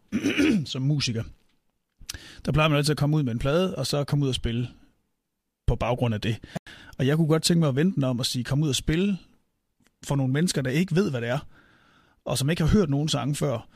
som musiker. Der plejer man altid at komme ud med en plade, og så komme ud og spille på baggrund af det. Og jeg kunne godt tænke mig at vente den om og sige, kom ud og spille for nogle mennesker, der ikke ved, hvad det er, og som ikke har hørt nogen sange før,